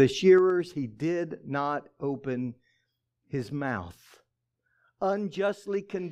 the shearers, he did not open his mouth. Unjustly